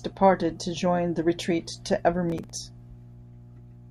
departed to join the retreat to Evermeet.